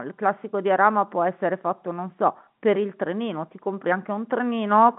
Il classico diorama può essere fatto, non so, per il trenino. Ti compri anche un trenino